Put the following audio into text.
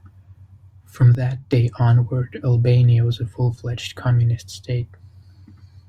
From that day onward, Albania was a full-fledged Communist state.